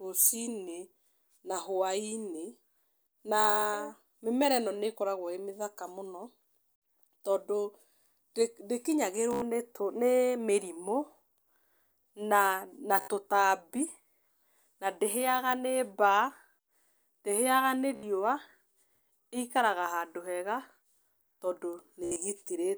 rũci-inĩ na hwaĩ-inĩ, na mĩmera ĩno nĩ ĩkoragwo ĩrĩ mĩthaka mũno, tondũ ndĩkinyagĩrwo nĩ mĩrimũ, na tũtambi na ndĩhĩaga nĩ mbaa, ndĩhĩaga nĩ riũa, ĩikaraga handũ hega, tondũ nĩ ĩgitĩrĩtũo